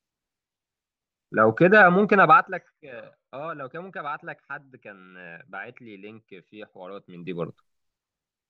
لو كده ممكن ابعت لك اه لو كده ممكن ابعت لك حد كان باعت لي لينك فيه حوارات من دي برضه